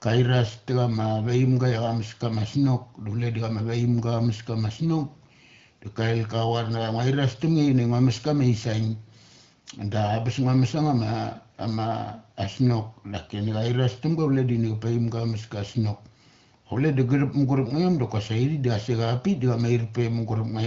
kairas takama vaimga ia cha mes kama snonk da kailka ana varnachaia nguairus thumge inia angua mes kama issaing da anes nguames anga ma amasnok dakini chaira stumga cule dini cha paimga cha mes kasnonk. Chule da gatup mugurup ngiaom dakasa aithik dacha asecha avapik da cha mair pe mu gurap